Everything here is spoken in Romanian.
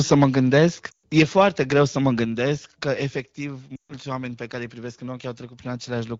să mă gândesc. E foarte greu să mă gândesc că efectiv mulți oameni pe care îi privesc în ochi au trecut prin aceleași